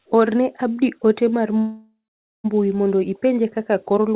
Orne Abdi ote mar mbui mondo ipenje kaka kor